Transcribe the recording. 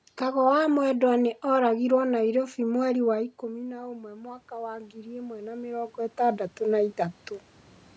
Kago wa Mwendwa nĩ oragirũo Nairobi mweri wa ikũmi na ũmwe, mwaka wa ngiri ĩmwe na mĩrongo ĩtandatũ na ithatũ.